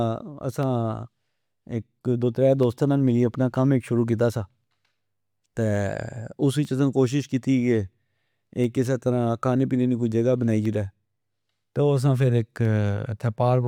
اسا ،اک دو ترہ دوستا نال ملی اپنا کم اک شروع کیتا سا تہ ،اس وچ اسا کوشش کیتی کہ کسہ طرع کھانے پینے نی کوئی جگہ بنائی جلہ تہ او اسا فر پار